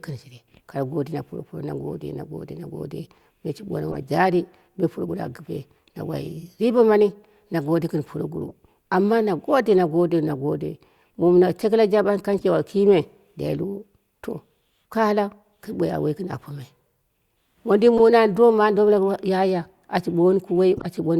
gɨn shi, kare godiya puropuro na ngode na ngode, na ngode me shi wai jari me purogurawu a gɨre, nawai riba mani, na ngode gɨu puroguruwu, amma na ngode, na ngode, na ngode muum na tekɨla jaɓa kan cewa kime dairu to ka allah kɨ ɓoi awoi gɨm apomai, mondin muu an doma an ɓalmai yaya ashi ɓoni woi ashi ɓondo